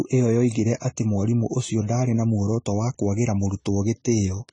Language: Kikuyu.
ĩyo yoigire atĩ mwarimũ ũcio ndaarĩ na muoroto wa kwagira mũrutwo gĩtio.